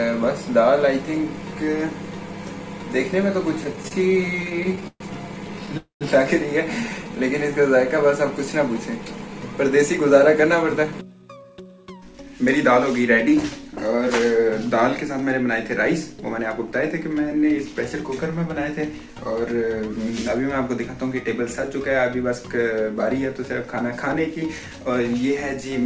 बस दाल I think देखने में तो कुछ अच्छी लग रही है लेकिन इसका जायका बस आप कुछ ना पूछें पर देसी गुजारा करना पड़ता है मेरी दाल होगी रेडी और दाल के साथ मैंने बनाए थे राइस वो मैंने आपको बताए थे कि मैंने इस प्रेशर कुकर में बनाए थे और अभी मैं आपको दिखाता हूँ कि टेबल सज चुका है अभी बस बारी है तो सिर्फ खाना खाने की और ये है जी